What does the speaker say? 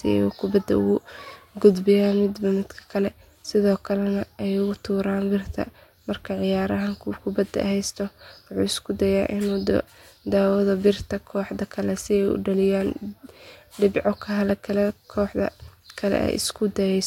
si ay kubadda ugu gudbiyaan midba midka kale sidoo kalena ay ugu tuuraan birta marka ciyaaryahanku kubadda haysto wuxuu isku dayaa inuu u dhowaado birta kooxda kale si uu u dhaliyo dhibco halka kooxda kale ay isku dayayso